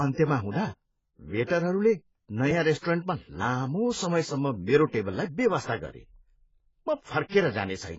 अन्त्यमा हुँदा वेटरहरूले नयाँ रेस्टुरेन्टमा लामो समयसम्म मेरो टेबललाई बेवास्ता गरे। म फर्केर जाने छैन।